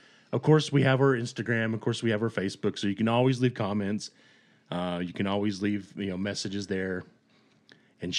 Of course, we have our Instagram. Of course, we have our Facebook. So you can always leave comments. Uh, you can always leave you know messages there, and